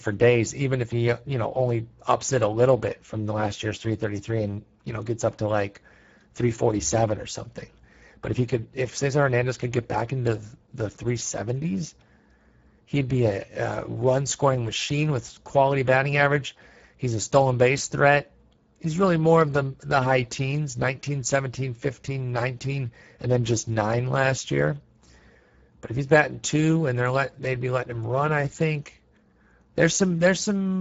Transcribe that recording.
for days. Even if he, you know, only ups it a little bit from the last year's 333, and you know gets up to like 347 or something. But if he could, if Cesar Hernandez could get back into the 370s, he'd be a, a run scoring machine with quality batting average. He's a stolen base threat. He's really more of the the high teens, 19, 17, 15, 19, and then just nine last year. But if he's batting two and they're let they'd be letting him run, I think. There's some there's some